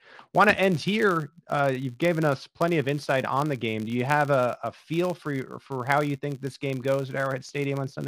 Want to end here. Uh, you've given us plenty of insight on the game. Do you have a, a feel for, for how you think this game goes at Arrowhead Stadium on Sunday